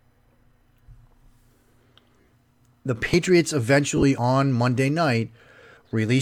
the Patriots eventually on Monday night released